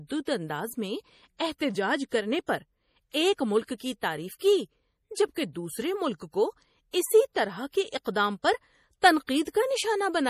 انداز میں احتجاج کرنے پر ایک ملک کی تعریف کی جبکہ دوسرے ملک کو اسی طرح کے اقدام پر تنقید کا نشانہ